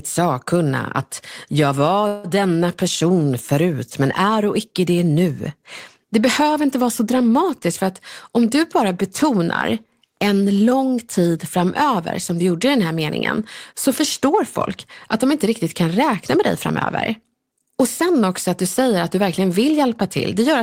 sakkunna att jag var denna person förut men är och icke det nu. Det behöver inte vara så dramatiskt för att om du bara betonar en lång tid framöver, som du gjorde i den här meningen, så förstår folk att de inte riktigt kan räkna med dig framöver. Och sen också att du säger att du verkligen vill hjälpa till, det gör att